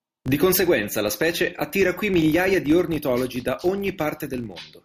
Di conseguenza la specie attira qui migliaia di ornitologi da ogni parte del mondo.